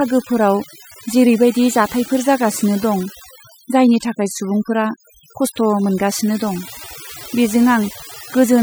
बाहागोफोराव जेरै बायदि जाथायफोर जागासिनो दं, जायनि थाखाय सुबुंफोरा खस्थ मोनगासिनो दं, बेजों आं गोजोन